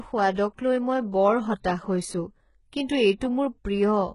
সোৱাদক লৈ মই বৰ হতাশ হৈছো কিন্তু এইটো মোৰ প্ৰিয়।